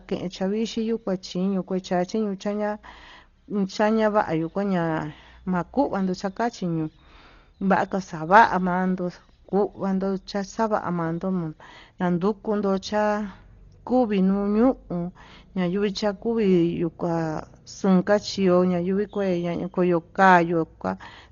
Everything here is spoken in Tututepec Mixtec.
tavichi yuu kuen chiño kue chachiño chaña'a xañavañuu kaña makuña uxakayo yachiñu, vaka xava'a mandó kuu vama axavamandó no'o nandukunu cha'a kuvii nuu ñu'u ñayucha kuvii yukua xunka chio nayuvi kueña, koyoka koyoka